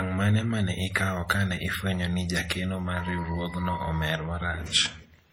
mane mane ikawo kane ifwenyo ni jakeno mar riwruogno omer marach